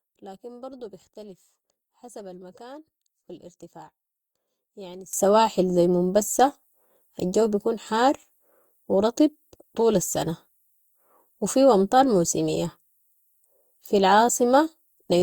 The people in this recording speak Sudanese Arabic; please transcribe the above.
لكن برضو بختلف حسب المكان والارتفاع يعني السواحل زي ممبسه الجو بكون حار و رطب طول السنة وفيهو امطار موسمية في العاصمة